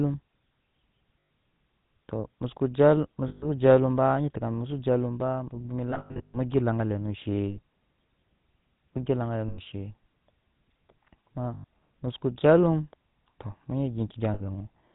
alum tɔ musokuje lum mukose je alum anyi tekam vɛɛ muso jebulum ba to mu gya elaŋgaɛ na she mu gya elaŋgalɛ she ama musoko je alum tɔ mu nyi gya enke gya gemu